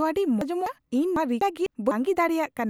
ᱟᱹᱰᱤ ᱢᱚᱡ ᱟᱸᱡᱚᱢᱚᱜ ᱤᱧ ᱱᱚᱶᱟ ᱨᱤᱠᱟᱹᱭ ᱞᱟᱹᱜᱤᱫ ᱵᱟᱹᱧ ᱛᱟᱸᱜᱤ ᱫᱟᱲᱮᱭᱟᱜ ᱠᱟᱱᱟ